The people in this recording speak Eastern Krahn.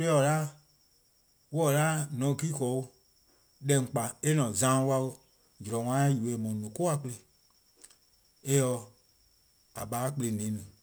'de on 'ye- 'o :on se 'gen :korn 'o deh :on kpa-a eh :ne zano-dih 'o, :yee' zoen :we-eh: :dao' yubo-eh :eh :mor :on no 'ku-a kplen, eh :se :a :baa kplen :on se no,